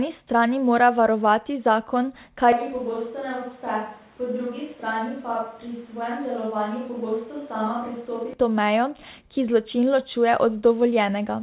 strani mora varovati zakon, kar ji pogosto ne uspe, po drugi strani pa pri svojem delovanju pogosto sama prestopi to mejo, ki zločin ločuje od dovoljenega.